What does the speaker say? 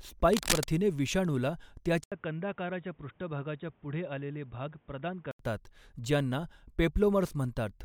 Spike प्रथिने विषाणूला त्याच्या कंदाकाराच्या पृष्ठभागाच्या पुढे आलेले भाग प्रदान करतात, ज्यांना पेप्लोमर्स म्हणतात.